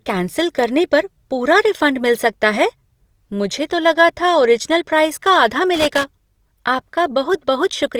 Cancel करने पर पूरा रिफंड मिल सकता है, मुझे तो लगा था ओरिजनल प्राइस का आधा मिलेगा। आपका बहुत बहुत शुक्रिया